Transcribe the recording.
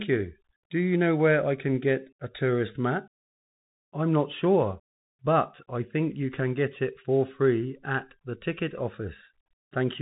you. Do you know where I can get a tourist map? I'm not sure, but I think you can get it for free at the ticket office. Thank